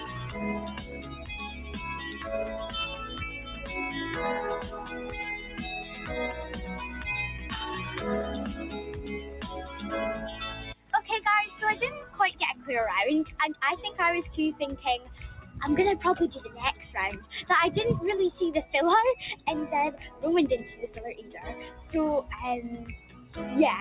around, and I think I was too thinking, I'm gonna probably do the next round. That I didn't really see the filler, and then Roman didn't see the filler either. So, um, yeah,